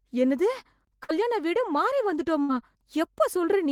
என்னது கல்யாண வீடு மாறி வந்துட்டோமா? எப்ப சொல்ற